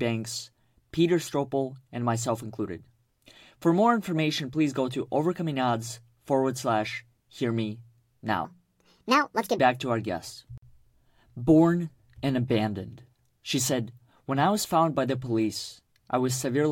Banks, Peter Stropel, and myself included. For more information, please go to overcoming odds forward slash hear me now. Now, let's get back to our guest. Born and abandoned. She said, When I was found by the police, I was severely